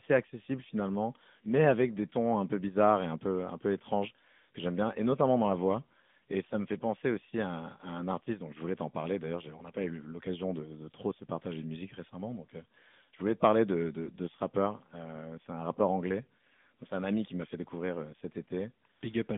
assez accessible finalement, mais avec des tons un peu bizarres et un peu, un peu étranges que j'aime bien, et notamment dans la voix. Et ça me fait penser aussi à, un artiste, donc je voulais t'en parler. D'ailleurs, on n'a pas eu l'occasion de, trop se partager de musique récemment, donc euh, je voulais te parler de, de, ce rappeur. Euh, c'est un rappeur anglais. c'est un ami qui m'a fait découvrir euh, cet été. Big up à